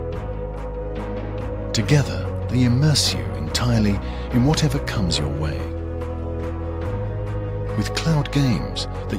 Together, they immerse you entirely in whatever comes your way with cloud games that